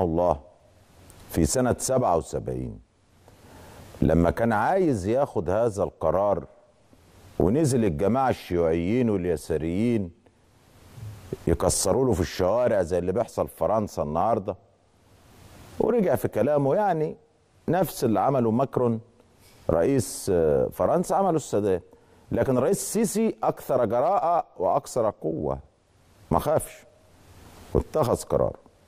الله في سنة 77 لما كان عايز ياخد هذا القرار ونزل الجماعة الشيوعيين واليساريين يكسروا له في الشوارع زي اللي بيحصل في فرنسا النهارده ورجع في كلامه يعني نفس اللي عمله ماكرون رئيس فرنسا عمله السادات لكن رئيس السيسي اكثر جراءه واكثر قوه ما خافش واتخذ قرار